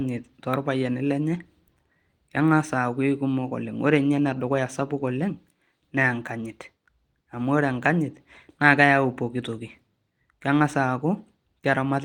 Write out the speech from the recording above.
enkanyit torpayiani lenye, kengas aaku eikumok oleng ore ninye enedukya sapuk oleng naa enkanyit amu ore enkajit kengas aaku keramat